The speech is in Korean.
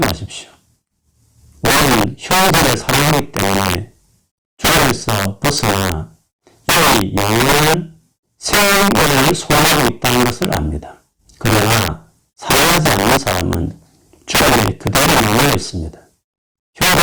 마십시오. 우리는 형제를 사랑하기 때문에 죽음에서 벗어나 이미 영원한 생명을 소유하고 있다는 것을 압니다. 그러나 사랑하지 않는 사람은 죽음에 그대로 머물러 있습니다. 형제를